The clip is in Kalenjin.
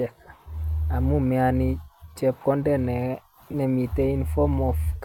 amun meyoni chepkondet ne nemiten inform of